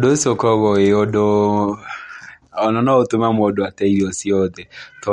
ũcio ũkoragwo wĩ ũndũ, ona no ũtũme mũndũ ate irio ciothe,